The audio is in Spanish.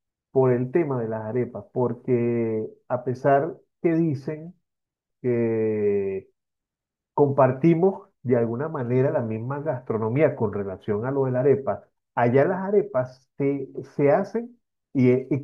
por el tema de las arepas, porque a pesar que dicen que compartimos de alguna manera la misma gastronomía con relación a lo de la arepa, allá las arepas se, se hacen, y, eh, y